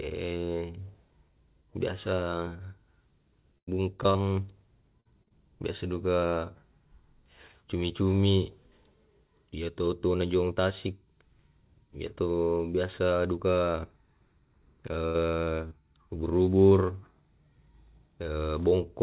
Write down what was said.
biasa bungkang biasa duka cumi-cumi yato otona jong tasik ya to biasa duka ubur-ubur, bongko